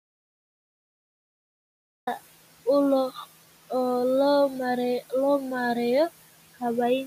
oo loo marayo habaynta.